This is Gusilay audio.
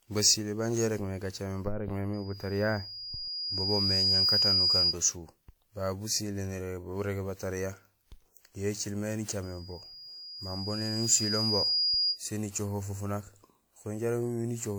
Basilé ban injé irégmé bacaméén barégmé miin butariyahé bo boomé éñankatang nukando suu. Ba basilé burégé batariya, yo écilmé nicaméén bo. Baan bo néni usiloom bo sén icoho fofunak kun jaraam imiir nicoho